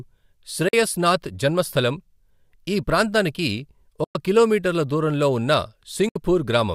శ్రేయస్నాథ్ జన్మస్థలం ఈ ప్రాంతానికి కిలోమీటర్ల దూరంలో ఉన్న సింఘ్పూర్ గ్రామం.